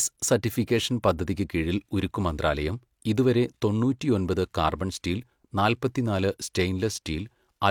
S certification പദ്ധതിക്ക് കീഴിൽ ഉരുക്കുമന്ത്രാലയം ഇതുവരെ തൊണ്ണൂറ്റിയൊൻപത് കാർബൺ സ്റ്റീൽ , നാല്പത്തിനാല് സ്റ്റെയിൻലെസ് സ്റ്റീൽ